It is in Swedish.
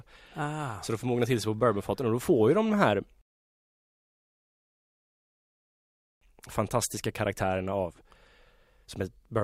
ah. så de får mogna till sig på bourbonfaten och då får ju de här fantastiska karaktärerna av som ett